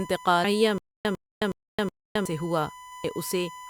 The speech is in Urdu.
انتقال درعیہ سے ہوا نے اسے